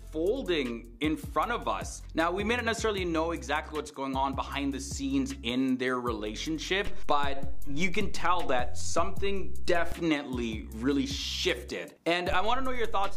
unfolding in front of us. Now, we may not necessarily know exactly what's going on behind the scenes in their relationship, but you can tell that something definitely really shifted. And I wanna know your thoughts